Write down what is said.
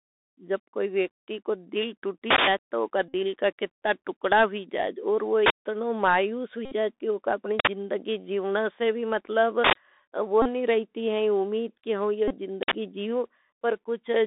जब कोई वेक्ति को दिल तुटी जायते होगा, दिल का कित्ता टुकडा हुई जाएज। और वो इतनों मायूस हुई जाएज। क्योंका अपनी जिन्दगी जीवना से भी मतलब वो नहीं रहती हैं। उम्मेद की मैं ये ज़िन्दगी जीयू। पर कुछ